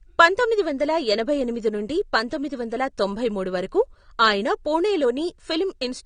పంతొమ్మిది వందల ఎనభై ఎనిమిది నుండి పంతొమ్మిది వందల తొంభై మూడు వరకు, ఆయన పూణేలోని ఫిల్మ్